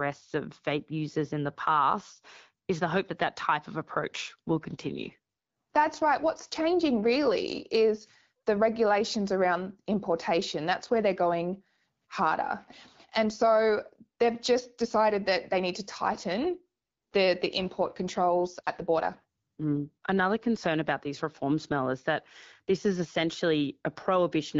arrests of vape users in the past. Is the hope that that type of approach will continue? That's right. What's changing really is the regulations around importation. That's where they're going harder. And so they've just decided that they need to tighten the, the import controls at the border. Mm. Another concern about these reforms, Mel, is that this is essentially a prohibitionist